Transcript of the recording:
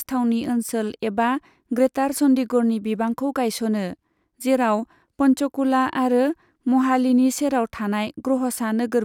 राजथावनि ओनसोल एबा ग्रेटार चंडीगढ़नि बिबांखौ गायसनो, जेराव पंचकुला आरो म'हालीनि सेराव थानाय ग्रहसा नोगोरबो